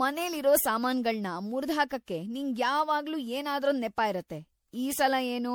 ಮನೆಲಿರೋ ಸಾಮಾನ್ಗಳ್ನ ಮುರ್ದ್‌ ಹಾಕಕ್ಕೆ ನಿಂಗ್ಯಾವಾಗ್ಲೂ ಏನಾದ್ರೊಂದ್‌ ನೆಪ ಇರತ್ತೆ.. ಈ ಸಲ ಏನು?